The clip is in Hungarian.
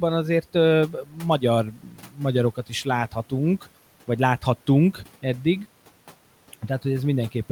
azért ö, magyar, magyarokat is láthatunk, vagy láthattunk eddig, tehát hogy ez mindenképpen